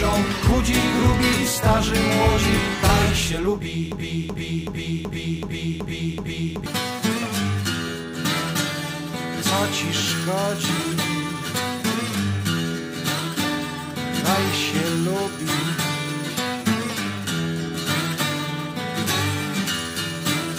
Chudzi, grubi, starzy, młodzi Daj się lubić, Co ci szkodzi Daj się lubić